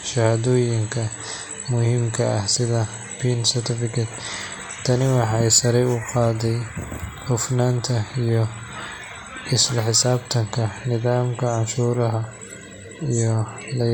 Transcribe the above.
shahaadooyinka muhiimka ah sida PIN certificate. Tani waxay sare u qaaday hufnaanta iyo isla xisaabtanka nidaamka canshuuraha, iyadoo la